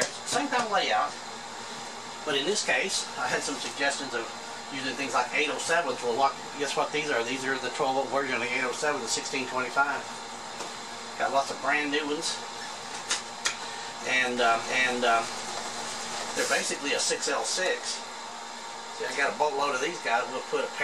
same kind of layout but in this case I had some suggestions of using things like 807s well lock, guess what these are these are the 12 volt version of oh the 807 the 1625 got lots of brand new ones and um, they're basically a 6L6. See, I got a boatload of these guys. We'll put a